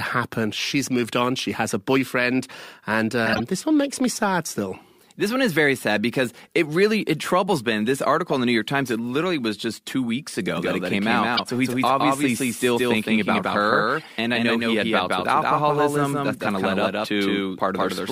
happen. She's moved on, she has a boyfriend, and um, this one makes me sad still. This one is very sad because it really it troubles Ben. This article in the New York Times it literally was just 2 weeks ago that it came out. So he's obviously still thinking about her and I know he had bouts with alcoholism that kind of led up to part of their